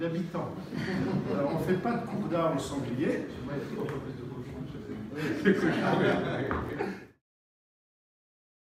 d'habitants. on ne fait pas de cours d'art aux sangliers voilà, donc c'est